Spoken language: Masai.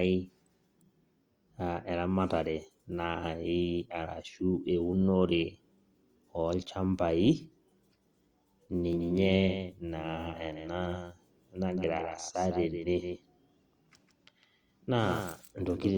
eramatare naai ashuu eunore olchambai ninye ena nagira aasa tene naa intokitin